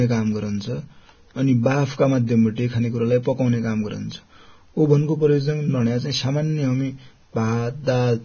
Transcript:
काम गरन्छ । अनि बाफ का माध्यम बठे खानेकुरालाइ पकौने काम गरन्छ। ओभन को प्रयोग भनेको चाइ सामान्य हमि भात, दाल,